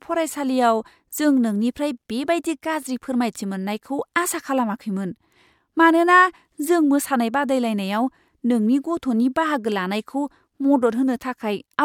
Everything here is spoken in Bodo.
फरायसालियाव, जों नोंनिफ्राइ बेबायदि गाज्रि फोरमायथि मोन्नायखौ आसा खालामाखैमोन, मानोना जों मोसानाय बादायलायनायाव नोंनि गथ'नि बाहागो लानायखौ मदद होनो थाखाय